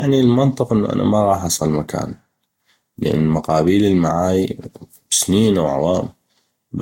يعني المنطق انو انا ما غاح اصل مكان لان المقابيلي المعاي سنين واعوام